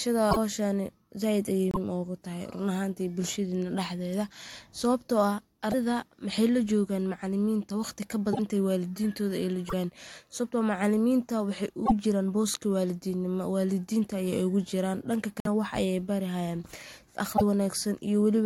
hawshani zaaid ayey muhim ogu tahay run ahantii bulshadeena dhaxdeeda, sawabtoo ah ,ardeyda waxey la jogaan macaliminta waqti ka badan intey walidintooda ay la jogaan ,sawabtoo macaliminta maxey jiraan booska walidinnima, walidiinta yey ogu jiraan, dhanka kale na wax ayey bari hayaan. Akhlaqda wanaagsan iyo waliba